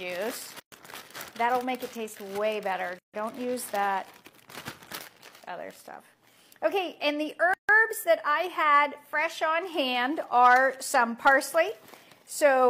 juice. That'll make it taste way better. Don't use that other stuff. Okay, and the herbs that I had fresh on hand are some parsley. So